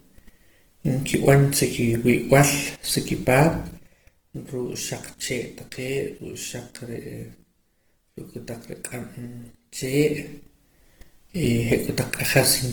nkib'an sa kiwiib'al sa kipaat ruu' xaq chee' taqee' ruu' xaq re'e ruu' kotaq q'ab' chee' y je' kotaq q'ajas